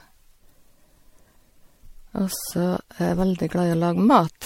Og så er jeg veldig glad i å lage mat.